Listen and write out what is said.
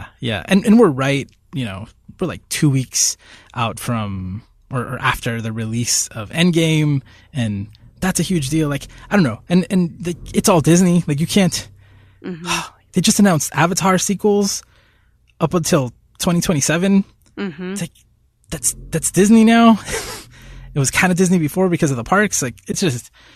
yeah, yeah. and and we're right. You know, we're like two weeks out from or, or after the release of Endgame, and that's a huge deal. Like I don't know, and and the, it's all Disney. Like you can't. Mm-hmm. they just announced Avatar sequels up until 2027. Mm-hmm. It's like that's that's Disney now. it was kind of Disney before because of the parks. Like it's just